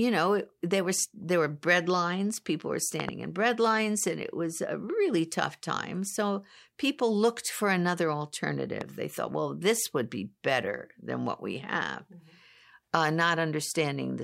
know, there were there were bread lines. People were standing in bread lines, and it was a really tough time. So people looked for another alternative. They thought, well, this would be better than what we have. Mm-hmm. Uh, not understanding the